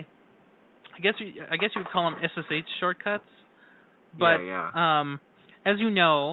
I guess you, I guess you would call them SSH shortcuts. But yeah, yeah. um as you know,